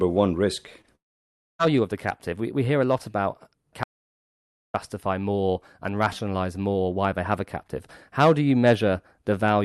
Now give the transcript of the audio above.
one risk. value of the captive, we, we hear a lot about captive justify more and rationalize more why they have a captive. How do you measure the value